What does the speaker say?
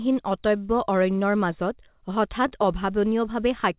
অটব্য অৰণ্যৰ মাজত হঠাৎ অভাৱনীয়ভাৱে